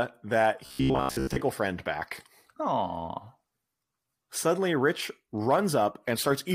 that he wants his tickle friend back. Aww. Suddenly, Rich runs up and starts